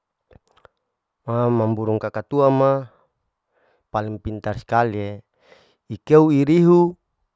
ma ma burung kaka tua ma paling pintar sekali'e, ikeu irihu